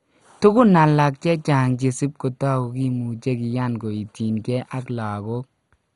Tugun alak chechang chesip kotagu kimuche kiyan koityin ke ak logok.